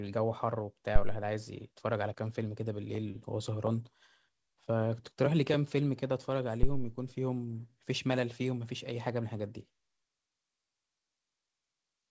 الجو حر وبتاع والواحد عايز يتفرج على كام فيلم كده بالليل وهو سهران فتقترح لي كام فيلم كده اتفرج عليهم يكون فيهم مفيش ملل فيهم مفيش اي حاجه من الحاجات دي